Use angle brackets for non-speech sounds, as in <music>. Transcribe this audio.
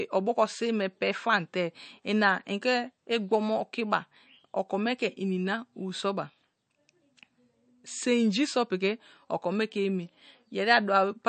oboko sime pei fan te ina <unintelligible> igbo me okaba oko me ke ina owu so ba seinji so piki oko me ke emi yeri a dua